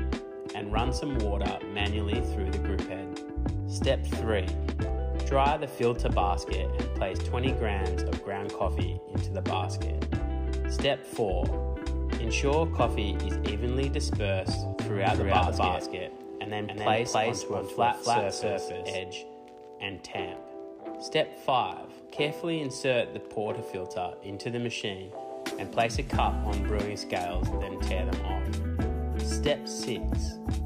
and run some water manually through the group head. Step 3. Dry the filter basket and place 20 grams of ground coffee into the basket. Step 4. Ensure coffee is evenly dispersed throughout the basket and then place onto a flat surface edge and tamp. Step 5. Carefully insert the portafilter into the machine and place a cup on brewing scales, then tare them off. Step 6.